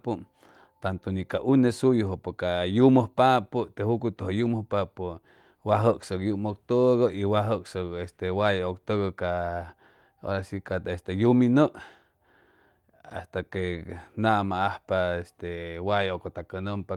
tantu ni ca une suyujʉ ca yumʉjpapʉ te jucutʉjʉ yumʉjpapʉ wa jʉcsʉg yum ʉctʉgʉ y wa jʉcsʉg wayay ʉctʉgʉ ca ora shi ca yumi nʉʉ hasta que nama ajpa este e wayay ʉcʉtacʉnʉmpa